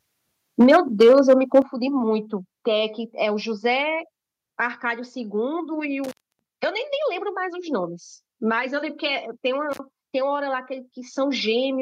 Meu Deus, eu me confundi muito. É, que é o José Arcádio II e Eu nem, nem lembro mais os nomes. Mas eu lembro que é- tem uma, tem uma hora lá que, que são gêmeos